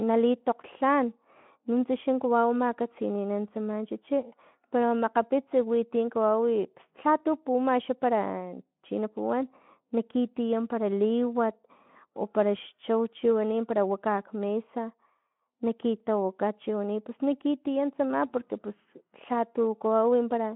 nali tokglhan nuntsa xa kawau makatsininan tsam chichi pero makgapits winti kawawi pus lhatu puuma xa para chi na puwan na kitia para liwat o parax chau chiwani para waka kmesa nakitawaka chiwani pus nakitia tsama porque pus lhatu kawau para